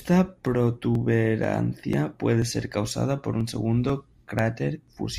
Esta protuberancia puede ser causada por un segundo cráter